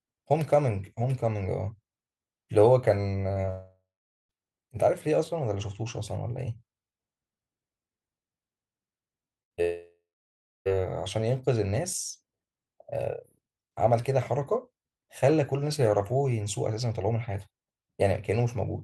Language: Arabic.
هوم كامينج هوم كامينج أه اللي هو كان آه، أنت عارف ليه أصلا ولا شفتوش أصلا ولا إيه؟ آه عشان ينقذ الناس آه عمل كده حركة خلى كل الناس اللي يعرفوه ينسوه أساسا ويطلعوه من حياته يعني كأنه مش موجود